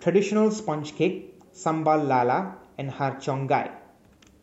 traditional sponge cake Sambal Lala and Har Cheong Gai